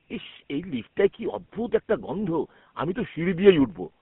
ইশ্, এই লিফ্টটায় কী অদ্ভুত একটা গন্ধ। আমি তো সিঁড়ি দিয়েই উঠবো।